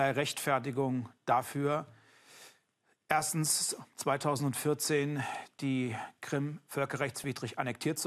Rechtfertigung dafür, Erstens 2014 die Krim völkerrechtswidrig annektiert zu